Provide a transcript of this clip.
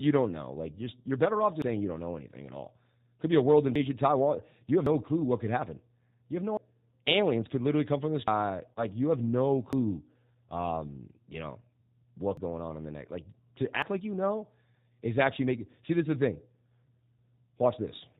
you don't know. Like, just you're better off just saying you don't know anything at all. Could be a world invasion, Taiwan. You have no clue what could happen. You have no Aliens could literally come from the sky. Like, you have no clue, um, you know, what going on in the next. Like, to act like you know is actually making. See, this is the thing. Watch this.